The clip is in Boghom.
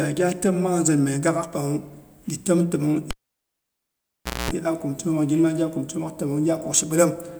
gya təm mye gaak ghaak pangnwu gi təm təmong bapi ah kum twmok girima gya kum twomok təmong, gya kuk shi bilem,